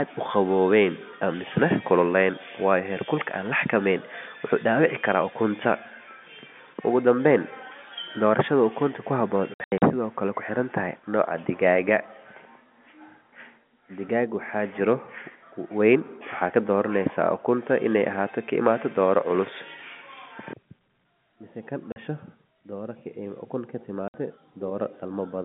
u qaboweyn ama u kululeyn, waayo heerkul aan la xakameyn wuxuu dhaawici karaa ukunta. Ugu dambeyn, doorashada ukunta ku habboon waxay sidoo kale ku xiran tahay nooca digaagga aad rabto in aad kori, tusaale ahaan haddii aad rabto digaag dhasha, waxaad dooran ukumo ka yimid nooc dhal badan, haddii aad rabto digaag hilib leh, waxaad dooran ukunta kasoo jeeda digaag weyn oo culus. Haddii aad qodobadan tixgeliso, fursadda ah in ukuntaadu si fiican u soo baxaan ayaa aad